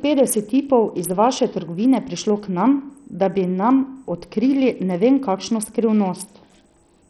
petdeset tipov iz vaše trgovine je prišlo k nam, da bi nam odkrili ne vem kakšno skrivnost.